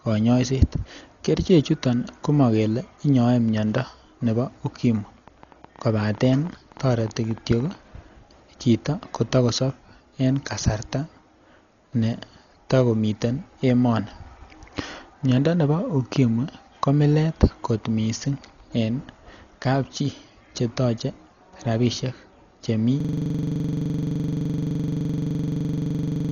kanyaiset kerichek chuto ko mo kele inyoe miando nebo ukimwi kobaten toreti Kityo chito kotakosob en kasarta neta komiten emoni miando nebo ukimwi ko milet kot mising en kapchi Che toche rabisiek Che mi